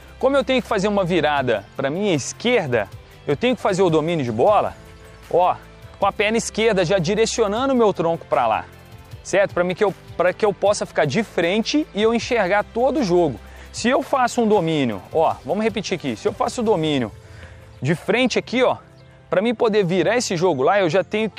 como eu tenho que fazer uma virada para minha esquerda, eu tenho que fazer o domínio de bola, ó, com a perna esquerda já direcionando o meu tronco para lá, certo? Para que, eu, que eu possa ficar de frente e eu enxergar todo o jogo. Se eu faço um domínio, ó, vamos repetir aqui, se eu faço o domínio de frente aqui, ó, para mim poder virar esse jogo lá, eu já tenho